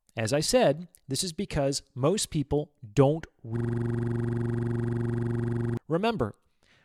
as I said, this is because most people don't really Remember,